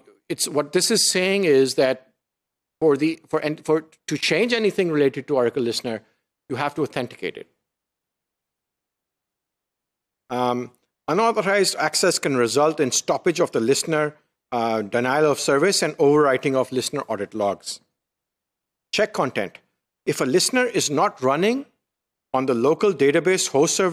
it's what this is saying is that for the for and for to change anything related to Oracle Listener, you have to authenticate it. Um, unauthorized access can result in stoppage of the listener uh, denial of service, and overwriting of listener audit logs. Check content. If a listener is not running on the local database host